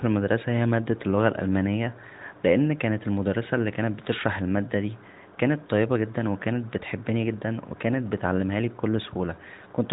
فالمدرسه هى مادة اللغة الالمانيه لان كانت المدرسة اللى كانت بتشرح الماده دى كانت طيبه جدا و كانت بتحبنى جدا وكانت بتعلمهالى بكل سهوله كنت